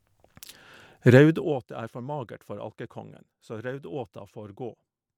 Raudåte er for magert for alkekongen, så raudåta får gå.